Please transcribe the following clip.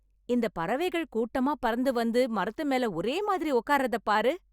இந்த பறவைகள் கூட்டமா பறந்து வந்து, மரத்துமேல ஒரே மாதிரி உக்கார்றதப் பாரு...